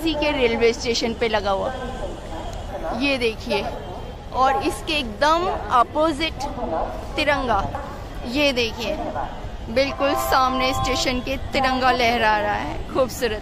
के railway station पे लगा हुआ ये देखिए और इसके एकदम अपोजिट तिरंगा ये देखिए बिल्कुल सामने स्टेशन के तिरंगा लहरा रहा है खूबसूरत